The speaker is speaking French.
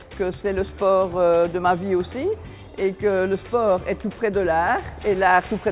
que c'est le sport euh, de ma vie aussi, et que le sport est tout près de l'art et l'art tout près